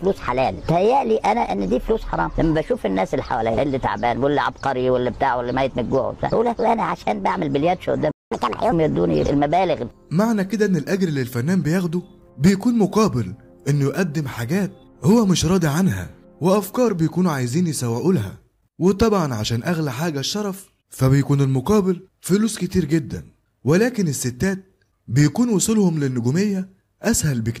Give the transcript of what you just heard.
فلوس حلال تهيالي انا ان دي فلوس حرام لما بشوف الناس اللي حواليا اللي تعبان واللي عبقري واللي بتاع واللي ميت من الجوع وبتاع بقول انا عشان بعمل بلياتش قدام الكاميرا يوم يدوني المبالغ معنى كده ان الاجر اللي الفنان بياخده بيكون مقابل انه يقدم حاجات هو مش راضي عنها وافكار بيكونوا عايزين يسوقوا لها وطبعا عشان أغلى حاجة الشرف فبيكون المقابل فلوس كتير جدا ولكن الستات بيكون وصولهم للنجومية أسهل